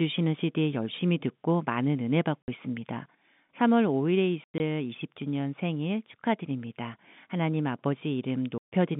보내주시는 CD 열심히 듣고 많은 은혜 받고 있습니다. 3월 5일에 있을 20주년 생일 축하드립니다. 하나님 아버지 이름